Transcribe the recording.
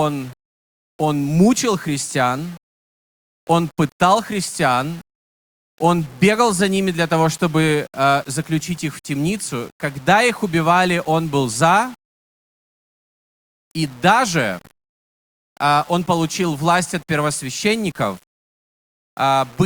он, он мучил христиан, он пытал христиан, он бегал за ними для того, чтобы э, заключить их в темницу. Когда их убивали, он был за. И даже э, он получил власть от первосвященников э,